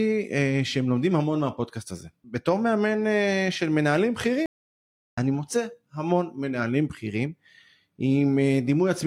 אותי אה, שהם לומדים המון מהפודקאסט הזה. בתור מאמן אה, של מנהלים בכירים, אני מוצא המון מנהלים בכירים עם אה, דימוי עצמי